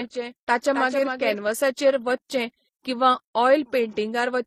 करचें ताच्या मागीर कॅन्वसाचेर वचचें किंवा ऑयल पैंटिंगार